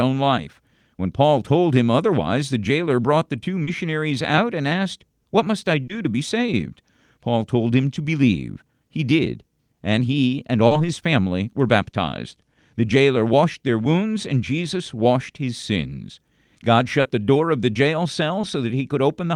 own life. When Paul told him otherwise, the jailer brought the two missionaries out and asked, What must I do to be saved? Paul told him to believe. He did, and he and all his family were baptized. The jailer washed their wounds, and Jesus washed his sins. God shut the door of the jail cell so that he could open the